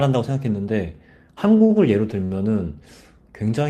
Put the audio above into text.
생각했는데 한국을 예로 들면은 굉장히